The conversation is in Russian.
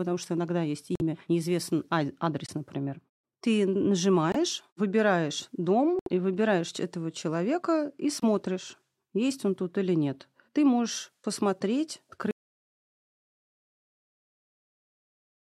потому что иногда есть имя, неизвестен адрес, например. Ты нажимаешь, выбираешь дом и выбираешь этого человека и смотришь, есть он тут или нет. Ты можешь посмотреть, открыть человека.